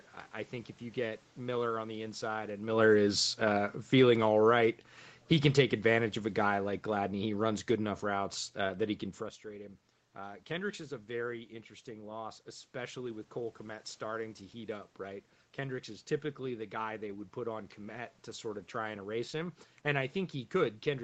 I think if you get Miller on the inside and Miller is uh, feeling all right, he can take advantage of a guy like Gladney. He runs good enough routes uh, that he can frustrate him. Uh, Kendricks is a very interesting loss, especially with Cole Kmet starting to heat up, right? Kendricks is typically the guy they would put on Kmet to sort of try and erase him. And I think he could. Kendricks